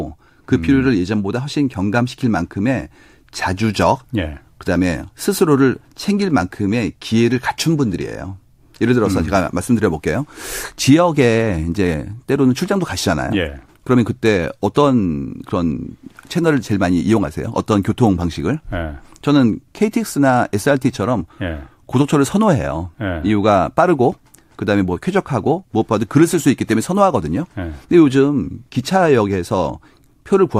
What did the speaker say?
그 음. 필요를 예전보다 훨씬 경감시킬 만큼의 자주적 네. 그다음에 스스로를 챙길 만큼의 기회를 갖춘 분들이에요. 예를 들어서 음. 제가 말씀드려 볼게요. 지역에 이제 때로는 출장도 가시잖아요. 예. 그러면 그때 어떤 그런 채널을 제일 많이 이용하세요? 어떤 교통 방식을? 예. 저는 KTX나 SRT처럼 예. 고속철을 선호해요. 예. 이유가 빠르고 그다음에 뭐 쾌적하고 무엇보다도 글을 쓸 수 있기 때문에 선호하거든요. 예. 근데 요즘 기차역에서 표를 구할